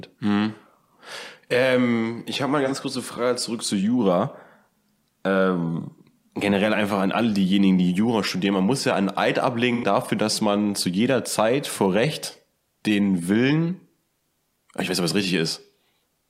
Mhm. Ähm, ich habe mal ganz kurze Frage zurück zu Jura. Ähm, generell einfach an alle diejenigen, die Jura studieren. Man muss ja einen Eid ablegen dafür, dass man zu jeder Zeit vor Recht den Willen, ah, ich weiß nicht, ob es richtig ist,